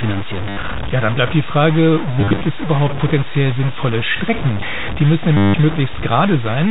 finanzieren. Ja, dann bleibt die Frage, wo gibt es überhaupt potenziell sinnvolle Strecken? Die müssen nämlich möglichst gerade sein.